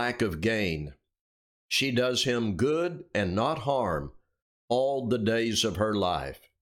lack of gain. She does him good and not harm all the days of her life.